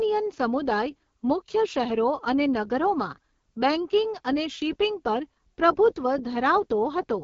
સમુદાય મુખ્ય શહેરો અને નગરોમાં બેંકિંગ અને શિપિંગ પર પ્રભુત્વ ધરાવતો હતો.